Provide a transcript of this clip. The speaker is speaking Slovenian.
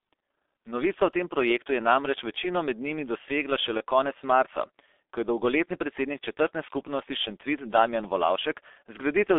Novica o tem projektu je namreč večino med njimi dosegla šele konec marca, ko je dolgoletni predsednik četrtne skupnosti Šentvid Damijan Volavšek zgraditev